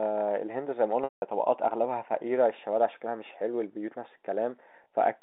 آه، الهند زي ما قلنا طبقات أغلبها فقيرة الشوارع شكلها مش حلو البيوت نفس الكلام فأكيد